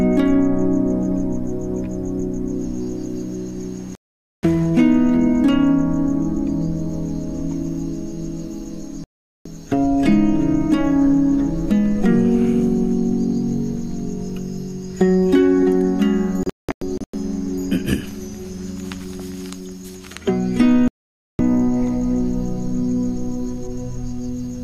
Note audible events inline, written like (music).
thank you (clears throat)